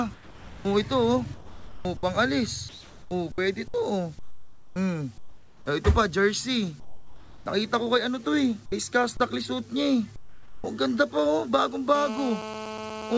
Oh, ito oh. Oh, pangalis. Oh, pwede to oh. Hmm. Oh, ito pa, jersey. Nakita ko kay ano to eh. Kay Skastakli suit niya eh. Oh, ganda pa oh. Bagong-bago. Oh.